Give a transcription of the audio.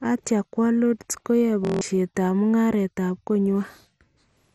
Atya kwoo Lodz koyai boisyet ab mungaret ab konywan